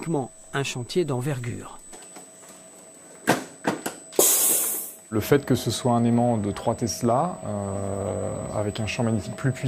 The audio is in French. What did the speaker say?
un chantier d'envergure. Le fait que ce soit un aimant de 3 Tesla euh, avec un champ magnétique plus